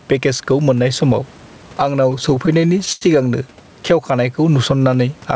पेकेजखौ मोन्नाय समाव आंनाव सौफैनायनि सिगांनो गेवखानायखौ नुस'न्नानै